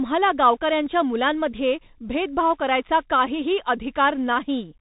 तुम्हाला गावकऱ्यांच्या मुलांमध्ये भेदभाव करायचा काहीही अधिकार नाही,